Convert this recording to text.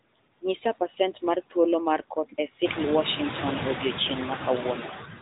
nyisa pasent mar thuolo mar koth e seattle Washington e odiechieng' ma kawuono